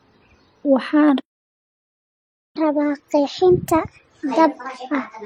Waxaan rabaa qeexitaan dhab ah